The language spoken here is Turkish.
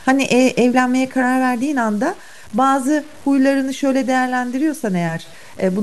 hani e- evlenmeye karar verdiğin anda bazı huylarını şöyle değerlendiriyorsan eğer e,